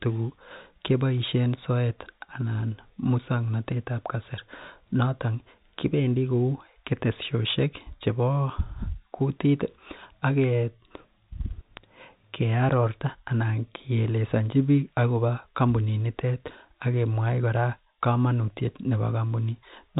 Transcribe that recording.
tuguk keboisien soet anan musong'notet ab kasari, noton kibendi kou ketesyosyek chebo kutit akearorta anan keelesonchi biik akobo kompunit nitet akemwoi kora kamanutiet akobo kompunit